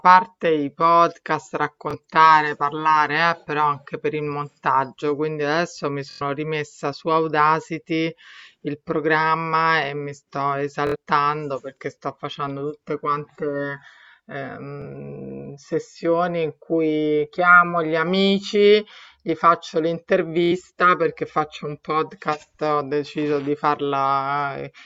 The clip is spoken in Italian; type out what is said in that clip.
parte i podcast, raccontare, parlare, eh, però anche per il montaggio. Quindi adesso mi sono rimessa su Audacity il programma e mi sto esaltando perché sto facendo tutte quante ehm, sessioni in cui chiamo gli amici gli faccio l'intervista perché faccio un podcast, ho deciso di farla eh,